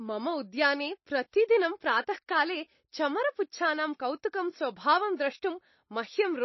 मम उद्याने प्रतिदिनं प्रातःकाले चमरपुच्छानां कौतुकं स्वभावं द्रष्टुं मह्यं